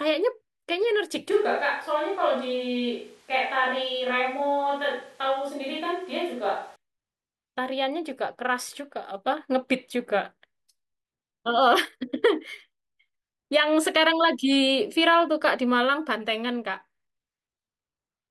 kayaknya kayaknya energik juga Kak. Soalnya kalau di kayak tari remo ta- tahu sendiri kan dia juga tariannya juga keras juga apa ngebeat juga. Heeh. Yang sekarang lagi viral tuh Kak di Malang Bantengan Kak.